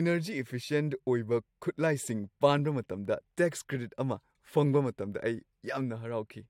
Energy-efficient ꯑꯣꯏꯕ ꯈꯨꯠꯂꯥꯏꯁꯤꯡ ꯄꯥꯟꯕ ꯃꯇꯝꯗ ꯇꯦꯛꯁ ꯀ꯭ꯔꯦꯗꯤꯠ ꯑꯃ ꯐꯪꯕ ꯃꯇꯝꯗ ꯑꯩ ꯌꯥꯝꯅ ꯍꯔꯥꯎꯈꯤ꯫